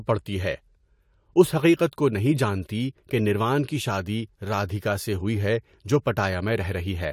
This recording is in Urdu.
پڑتی ہے، اس حقیقت کو نہیں جانتی کہ نروان کی شادی رادھیکا سے ہوئی ہے جو پٹایا میں رہ رہی ہے۔